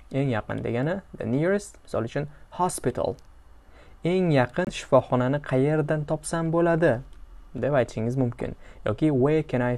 eng yaqin degani the nearest, misol uchun hospital. Eng yaqin shifoxonani qayerdan topsam bo'ladi? deb aytishingiz mumkin. Yoki where can I